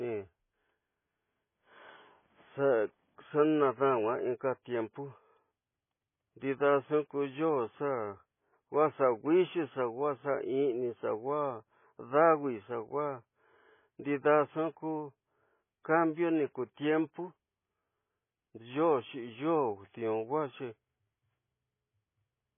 xa ña ññawi ñnka tiempo ñnda ñxu ku yoo waa dawi, ñka ñti ñka nxukambio ñiku tiempo, yoo xi'in yooxi diu waxi